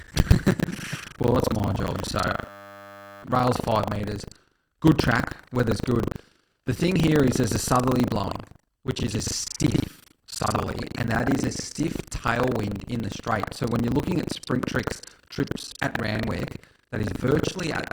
well, that's my job. So Rails five metres. Good track. Weather's good. The thing here is there's a southerly blowing, which is a stiff southerly, and that is a stiff tailwind in the straight. So when you're looking at sprint tricks trips at Randwick, that is virtually at